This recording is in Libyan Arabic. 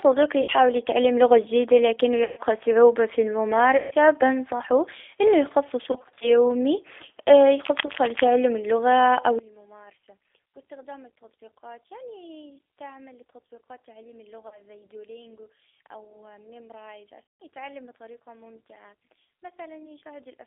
اللغة في يومياته يشوف أفلام